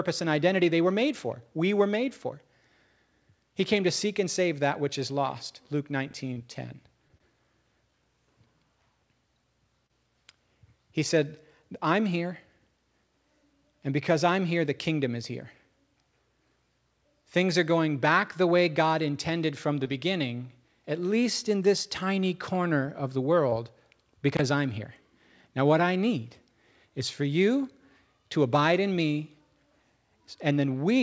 purpose and identity they were made for. We were made for. He came to seek and save that which is lost. Luke 19 10. He said, I'm here, and because I'm here, the kingdom is here. Things are going back the way God intended from the beginning, at least in this tiny corner of the world, because I'm here. Now, what I need is for you to abide in me, and then